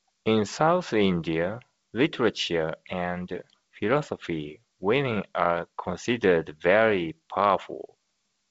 In South Indian literature and philosophy, women are considered very powerful.